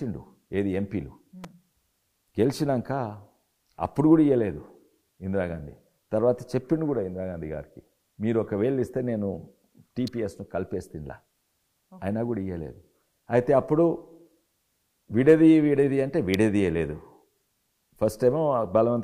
గెలిచిండు ఏది ఎంపీలు గెలిచినాక అప్పుడు కూడా ఇవ్వలేదు ఇందిరాగాంధీ తర్వాత చెప్పిండు కూడా ఇందిరాగాంధీ గారికి మీరు ఒకవేళ ఇస్తే నేను టీపీఎస్ను కలిపేస్తిన్లా అయినా కూడా ఇవ్వలేదు అయితే అప్పుడు విడది విడది అంటే విడదీయలేదు ఫస్ట్ ఏమో బలవంతం